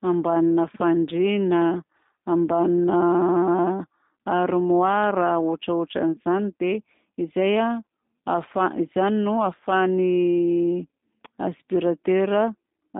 ambanina fandriana ambanina armoara ôtraôtran'izany. Dia izay a zany no ahafahan'ny aspiratera